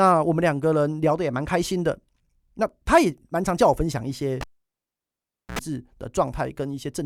那我们两个人聊得也蛮开心的。那他也蛮常叫我分享一些治的状态跟一些政